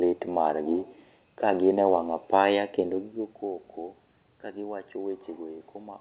lit mar gi ,ka gi ne e wang apaya kendo gi go koko ka gi wacho weche go eko ma